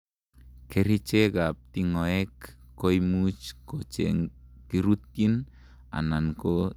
kerichek ab tingoek koimuch kochekirutyin anan